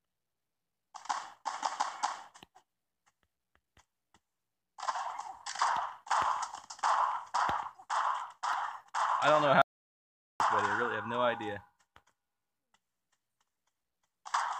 I don't know how buddy. I really have no idea.